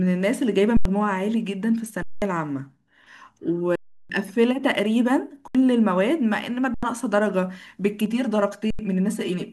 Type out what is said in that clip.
من الناس اللي جايبه مجموع عالي جدا في الثانويه العامه ومقفله تقريبا كل المواد مع ان ماده ناقصه درجه بالكتير درجتين من الناس يعني